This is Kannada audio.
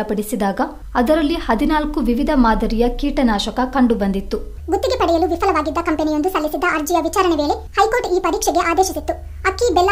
ಒಳಪಡಿಸಿದಾಗ ಅದರಲ್ಲಿ ಹದಿನಾಲ್ಕು ವಿವಿಧ ಮಾದರಿಯ ಕೀಟನಾಶಕ ಕಂಡುಬಂದಿತ್ತು ಗುತ್ತಿಗೆ ಪಡೆಯಲು ವಿಫಲವಾಗಿದ್ದ ಕಂಪನಿಯೊಂದು ಸಲ್ಲಿಸಿದ್ದ ಅರ್ಜಿಯ ವಿಚಾರಣೆ ವೇಳೆ ಹೈಕೋರ್ಟ್ ಈ ಪರೀಕ್ಷೆಗೆ ಆದೇಶಿಸಿತ್ತು ಅಕ್ಕಿ ಬೆಲ್ಲ